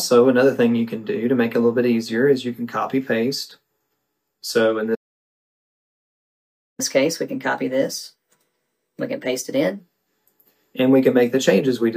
also another thing you can do to make it a little bit easier is you can copy paste. So in this case, we can copy this. We can paste it in and we can make the changes we